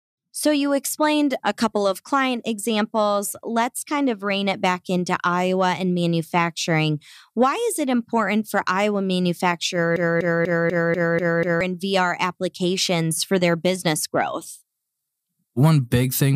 So, you explained a couple of client examples. Let's kind of rein it back into Iowa and manufacturing. Why is it important for Iowa manufacturers and VR applications for their business growth? One big thing